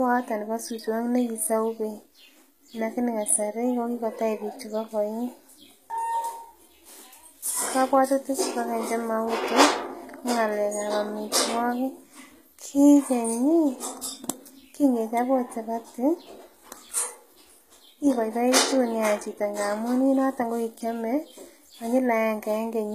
lakini kokitech bik chebo koig. Kabuatutik chebo keny chemautu ko ng'alekab amituakik, ko ki keny ih kingechob oot chapati ibaibaitu nea chito. Ndamuun en noton kokikiame konyil aenge en